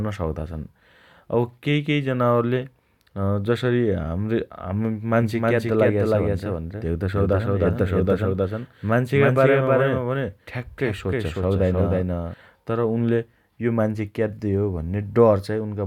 सक्ता छन् । अब केही केही जनावरले अँ जहामी मान्छे क्याद्द लाग्या छ भनेर धेग्द सक्ता छन् । हेद्द सक्ता छन् । मान्छेका बारेमा ठ्याक्कै सोच्च सक्ताइन । तर, उनले यो मान्छे क्याद्दो हो भनी डर चाही उनका